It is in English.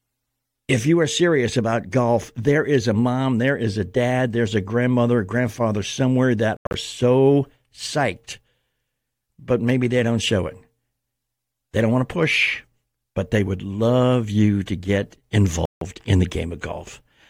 if you are serious about golf, there is a mom, there is a dad, there's a grandmother, a grandfather somewhere that are so psyched, but maybe they don't show it. They don't want to push, but they would love you to get involved in the game of golf.